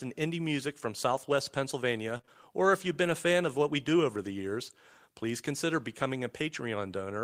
in indie music from Southwest Pennsylvania, or if you've been a fan of what we do over the years, please consider becoming a Patreon donor